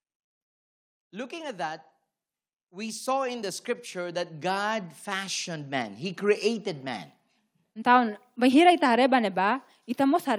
looking at that, we saw in the scripture that God fashioned man. He created man. Então, bahira ita hareba ne ba, Kita mo sarei